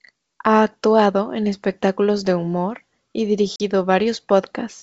Ha actuado en espectáculos de humor y dirigido varios podcasts.